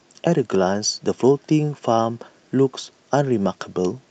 at A glance the floating farm looks unremarkable